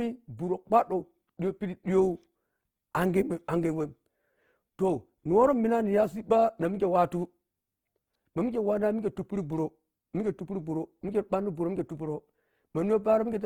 bhuro kwadhou ddhiya pidhe dheyho anghai wem anghai wem to ni woro mina niya siɓɓ na mamikhe watu mamikhe wanna mikhe tuppiri bhuro mikhe tuppiri bhuro mikhe bwannu bhuro mikhe tuppuro maneyho paro mikhe